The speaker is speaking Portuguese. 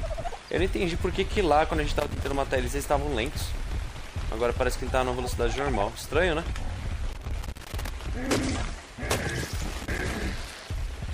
Eu não entendi por que, que lá, quando a gente tava tentando matar eles, eles estavam lentos. Agora parece que ele tá numa velocidade normal. Estranho, né?